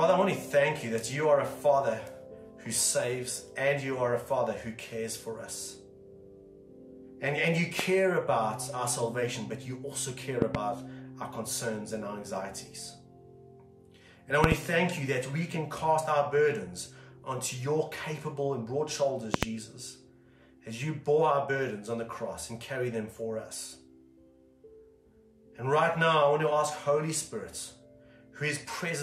Father, I want to thank you that you are a Father who saves and you are a Father who cares for us. And, and you care about our salvation, but you also care about our concerns and our anxieties. And I want to thank you that we can cast our burdens onto your capable and broad shoulders, Jesus, as you bore our burdens on the cross and carry them for us. And right now, I want to ask Holy Spirit, who is present